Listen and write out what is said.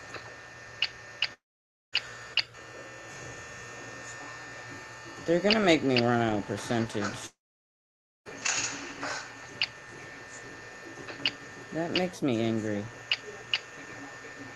They're gonna make me run out of percentage. That makes me angry.